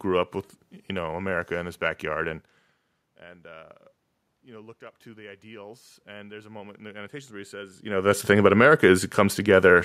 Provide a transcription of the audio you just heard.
grew up with you know America in his backyard and and uh, you know looked up to the ideals. And there's a moment in the annotations where he says, you know, that's the thing about America is it comes together